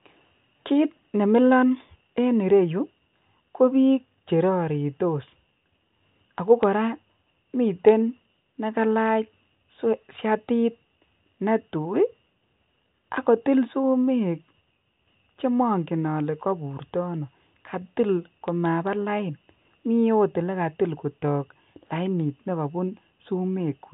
`kiit nemilon en ireyuu ko biik cheraritos ago koraa miten negalaach shatit netuui iih ak kotill sumek chemongen olee kaburtoi anoo katill l\komabaa lain mii oot negatil kotok lainit negobun sumeek